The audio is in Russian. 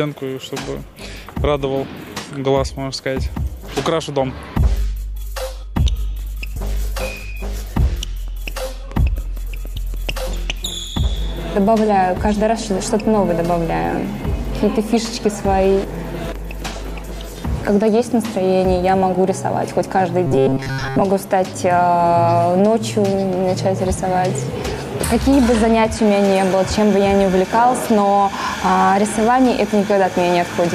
стенку, чтобы радовал глаз, можно сказать. Украшу дом. Добавляю, каждый раз что-то новое добавляю, какие-то фишечки свои. Когда есть настроение, я могу рисовать хоть каждый день, могу встать э, ночью, начать рисовать. Какие бы занятия у меня ни было, чем бы я ни увлекалась, но э, рисование это никогда от меня не отходит.